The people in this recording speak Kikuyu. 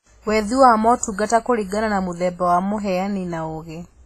Wethĩ wa motungata kũringana na mũthemba wa mũheani na ũgĩi